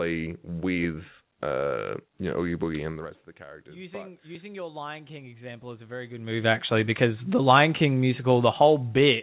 with uh, you know, Oogie Boogie and the rest of the characters. Using but- using your Lion King example is a very good move actually, because the Lion King musical, the whole bit